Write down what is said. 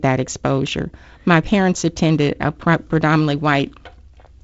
that exposure. My parents attended a predominantly white